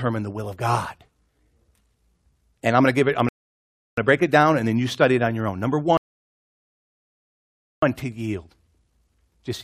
determine the will of God. And I'm going to give it I'm going to break it down and then you study it on your own. Number 1, to yield. Just